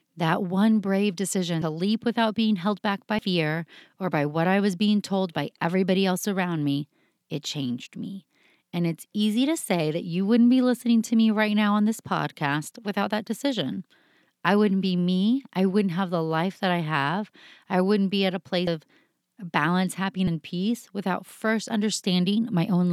That one brave decision to leap without being held back by fear or by what I was being told by everybody else around me, it changed me. And it's easy to say that you wouldn't be listening to me right now on this podcast without that decision. I wouldn't be me. I wouldn't have the life that I have. I wouldn't be at a place of balance happiness and peace without first understanding my own